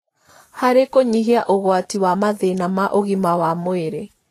harĩ kũnyihia ũgwati wa mathĩna ma ũgima wa mwĩrĩ.